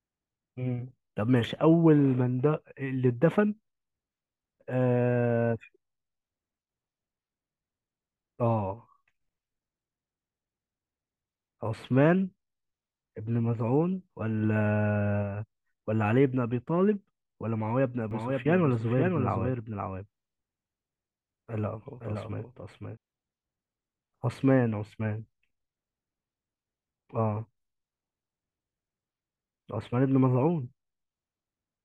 مم. طب ماشي أول من ده اللي اتدفن آه, آه عثمان ابن مزعون ولا ولا علي بن أبي طالب ولا معاوية بن أبي سفيان ولا زبير بن العوام لا غلط عثمان عثمان عثمان اه عثمان بن مظعون